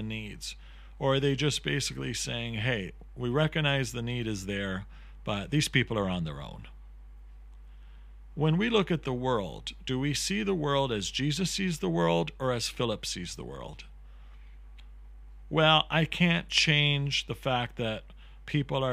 needs? Or are they just basically saying, hey, we recognize the need is there, but these people are on their own? When we look at the world, do we see the world as Jesus sees the world or as Philip sees the world? Well, I can't change the fact that people are